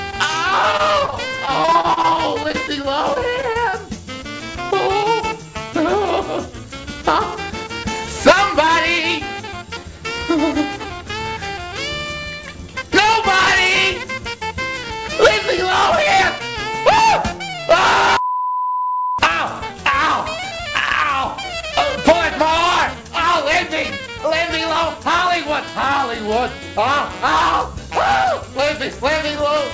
Ow! Oh! Lindsay Lohan! Oh! oh. Ow! Ow! Uh, put my arm! Oh, leave me! Leave me alone! Hollywood! Hollywood! Oh, oh! oh! Leave me! Leave